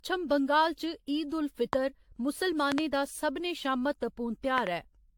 पच्छम बंगाल च ईद उल फितर मुसलमानें दा सभनें शा म्हत्तवपूर्ण तेहार ऐ।